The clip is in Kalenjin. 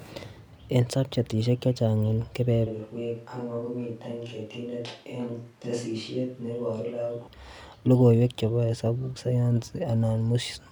Eng subjetishek chechang eng kebeberwek ankwan, komite ketinet eng tesisyit, neiboru logoiwek chebo hesabuk, sayanis anan